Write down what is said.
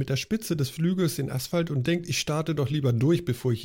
der Spitze des Flügels den Asphalt und denkt, ich starte doch lieber durch, bevor ich